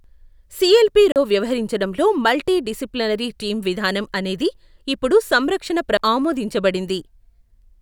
CLP వ్యవహరించడంలో multidisciplinary team విధానం అనేది ఇప్పుడు సంరక్షణ ఆమోదించబడింది.